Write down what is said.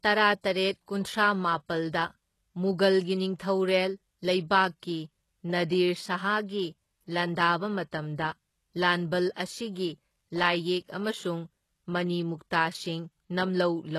ꯇꯔꯥꯇꯔꯦꯠ ꯀꯨꯟꯊ꯭ꯔꯥ ꯃꯥꯄꯜꯗ ꯃꯨꯘꯜꯒꯤ ꯅꯤꯡꯊꯧꯔꯦꯜ ꯂꯩꯕꯥꯛꯀꯤ ꯅꯥꯗꯤꯔ ꯁꯥꯍꯒꯤ ꯂꯥꯟꯗꯥꯕ ꯃꯇꯝꯗ ꯂꯥꯟꯕꯜ ꯑꯁꯤꯒꯤ ꯂꯥꯏꯌꯦꯛ ꯑꯃꯁꯨꯡ ꯃꯅꯤꯃꯨꯛꯇꯥꯁꯤꯡ ꯅꯝꯂꯧ